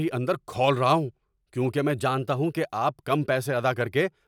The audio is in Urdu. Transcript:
ہی اندر کھول رہا ہوں کیونکہ میں جانتا ہوں کہ آپ کم پیسے ادا کر کے